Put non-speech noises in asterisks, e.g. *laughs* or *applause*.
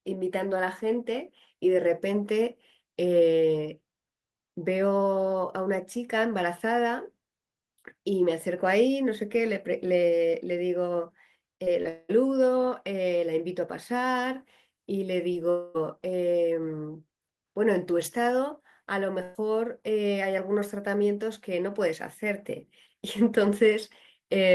invitando a la gente y de repente eh, veo a una chica embarazada y me acerco ahí, no sé qué, le, pre- le- le digo, eh, la saludo, eh, la invito a pasar y le digo, em, bueno, en tu estado a lo mejor eh, hay algunos tratamientos que no puedes hacerte. *laughs* Y entonces eh,